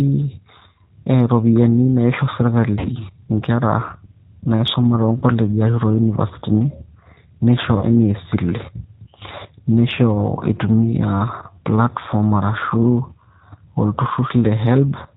iropiyiani naisho serkali inkera naisuma tonkoleji ashu to univasitini, nisho enaa esile. Neisho eitumia platform arashu olturrur le Helb,